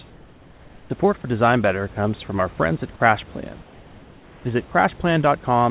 Support for Design Better comes from our friends at CrashPlan. Visit crashplan.com